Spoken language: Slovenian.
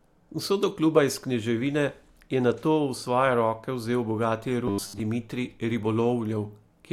Usodo kluba iz kneževine je nato v svoje roke vzel bogati Rus Dimitrij Ribolovljev, ki